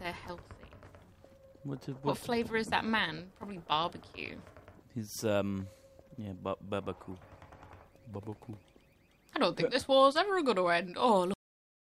they're healthy. What, what, what flavor is that man? Probably barbecue. He's um, yeah, ba barbecue, barbecue. I don't think this war's ever going to end. Oh, look